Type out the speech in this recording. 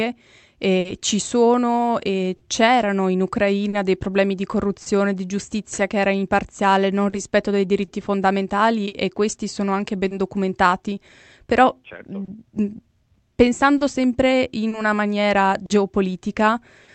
eh, ci sono e c'erano in Ucraina dei problemi di corruzione, di giustizia che era imparziale, non rispetto dei diritti fondamentali e questi sono anche ben documentati, però certo. pensando sempre in una maniera geopolitica,